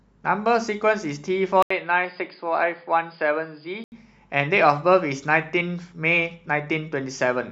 number sequence is T four eight nine six five seventeen Z and date of birth is nineteen May nineteen twenty seven